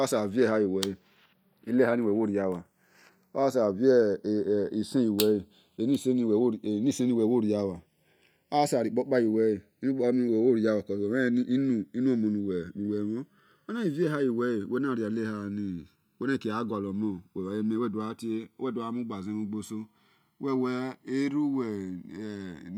osavie eba yuwe he enieha ni uwi ghi ria wa cos uwa mhan lenenu-omonuwemhon onavie eha yuwele uweria hua uwedogha gualemon uwe mhan mie uwi dogha mugba-aze-bhoso uwi-we-eru-we